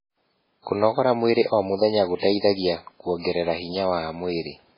kũnogora mwĩrĩ o mũthenya gũteithagia kuongerera hinya wa mwĩrĩ